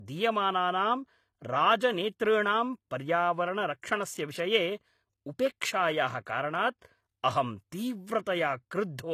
दीयमानानां राजनेतॄणाम् पर्यावरणसंरक्षणस्य विषये उपेक्षायाः कारणात् अहं तीव्रतया क्रुद्धोस्मि।